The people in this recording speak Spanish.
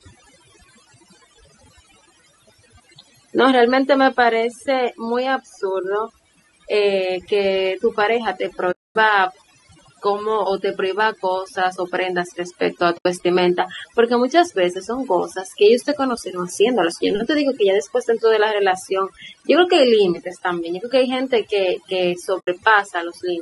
No, realmente me parece muy absurdo eh, que tu pareja te prohíba cómo o te prohíba cosas o prendas respecto a tu vestimenta, porque muchas veces son cosas que ellos te conocieron haciéndolas. Yo no te digo que ya después dentro de la relación, yo creo que hay límites también, yo creo que hay gente que, que sobrepasa los